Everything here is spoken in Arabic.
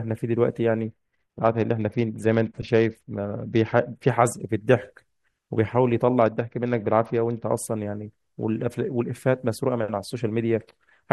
احنا فيه دلوقتي يعني العته اللي احنا فيه زي ما انت شايف ما بيح... في حزق في الضحك وبيحاول يطلع الضحك منك بالعافيه وانت اصلا يعني والأفل... والافات مسروقه من على السوشيال ميديا